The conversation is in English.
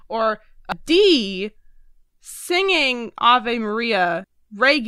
Or D, singing Ave Maria